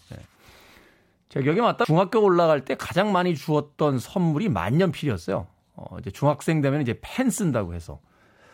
네. 제 기억에 맞다면 중학교 올라갈 때 가장 많이 주었던 선물이 만년필이었어요. 어, 이제 중학생 되면 이제 펜 쓴다고 해서.